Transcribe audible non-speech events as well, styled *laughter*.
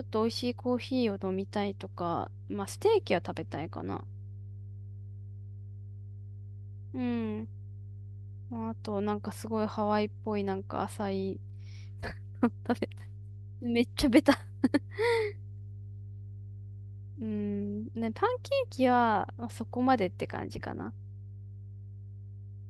ょっと美味しいコーヒーを飲みたいとか、まあステーキは食べたいかな。うん。まあ、あとなんかすごいハワイっぽいなんか浅い *laughs* 食べたい。*laughs* めっちゃベタ。うん。ね、パンケーキは、まあ、そこまでって感じかな。